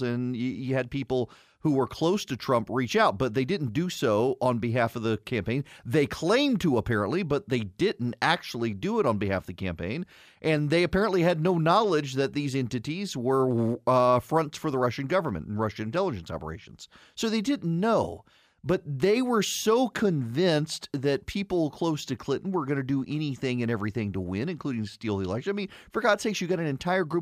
and you, you had people who were close to Trump reach out, but they didn't do so on behalf of the campaign. They claimed to apparently, but they didn't actually do it on behalf of the campaign. And they apparently had no knowledge that these entities were uh, fronts for the Russian government and Russian intelligence operations. So they didn't know. But they were so convinced that people close to Clinton were going to do anything and everything to win, including steal the election. I mean, for God's sakes, you got an entire group